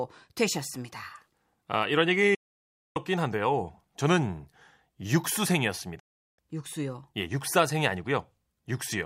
되셨습니다. 아 이런 얘기 부끄럽긴 한데요. 저는 육수생이었습니다. 육수요? 예, 육사생이 아니고요. 육수요.